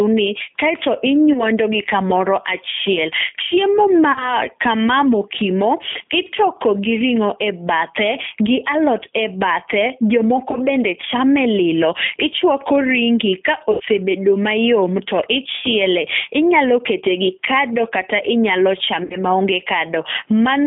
kaeto inywandogi kamoro achiel. Chiemo ma kama mokimo itoko gi ring'o e bathe, gi alot e bathe jomoko bende chame lilo, ichwako ringi ka osebedo mayom to ichiele, inyalo kete gi kado kata inyalochame ma onge kado, mano